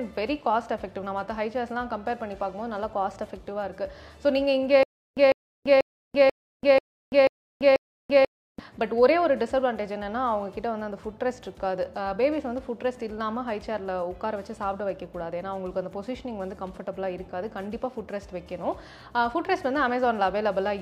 and very cost effective நான் மற்ற high சேர்ஸ்லாம் compare பண்ணி பார்க்கும்போது நல்லா காஸ்ட் எஃபெக்டிவாக இருக்குது ஸோ நீங்கள் இங்கே பட் ஒரே ஒரு டிஸ்அட்வான்டேஜ் என்னென்னா அவங்கக்கிட்ட வந்து அந்த ஃபுட் ரெஸ்ட் இருக்காது பேபிஸ் வந்து ஃபுட் ரெஸ்ட் இல்லாமல் ஹை சேரில் உட்கார வச்சு சாப்பிட வைக்கக்கூடாது ஏன்னா அவங்களுக்கு அந்த பொசிஷனிங் வந்து கம்ஃபர்டபுளாக இருக்காது கண்டிப்பாக ஃபுட் ரெஸ்ட் வைக்கணும் ஃபுட் ரெஸ்ட் வந்து அமேசானில் அவைலபிளாக